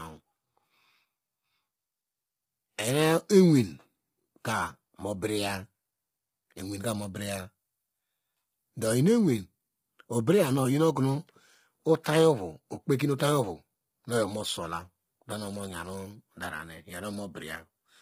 nu oyan ewenku mobriya ewenka mobriya dọ inu ewen obriyanu oyin okuno ovany ovu okpeki otany ovu nu oyi ovu mu sola do nu ovomoyan davane mobriya